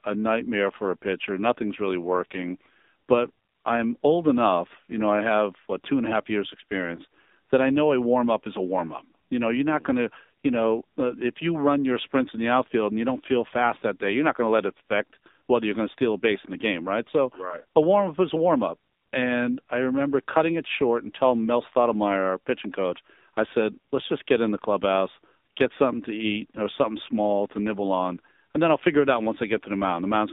a nightmare for a pitcher. Nothing's really working, but I'm old enough. You know, I have what, two and a half years experience that I know a warm up is a warm up. You know, you're not going to you know, uh, if you run your sprints in the outfield and you don't feel fast that day, you're not going to let it affect whether you're going to steal a base in the game, right? So right. a warm up is a warm up. And I remember cutting it short and telling Mel Stottlemyre, our pitching coach, I said, let's just get in the clubhouse, get something to eat or something small to nibble on, and then I'll figure it out once I get to the mound. The mound's